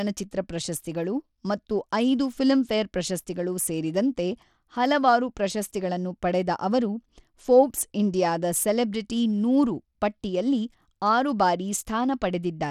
ಚಲನಚಿತ್ರ ಪ್ರಶಸ್ತಿಗಳು ಮತ್ತು ಐದು ಫಿಲ್ಮ್‌ಫೇರ್‌ ಪ್ರಶಸ್ತಿಗಳು ಸೇರಿದಂತೆ ಹಲವಾರು ಪ್ರಶಸ್ತಿಗಳನ್ನು ಪಡೆದ ಅವರು ಫೋರ್ಬ್ಸ್ ಇಂಡಿಯಾದ ಸೆಲೆಬ್ರಿಟಿ ನೂರು ಪಟ್ಟಿಯಲ್ಲಿ ಆರು ಬಾರಿ ಸ್ಥಾನ ಪಡೆದಿದ್ದಾರೆ.